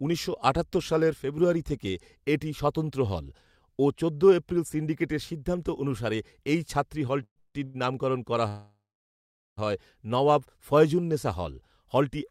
উনিশশো আটাত্তর সালের ফেব্রুয়ারি থেকে এটি স্বতন্ত্র হল ও চোদ্দ এপ্রিল সিন্ডিকেটের সিদ্ধান্ত অনুসারে এই ছাত্রী হলটির নামকরণ করা হয় নওয়াব ফয়জুন্নেসা হল৷ হলটি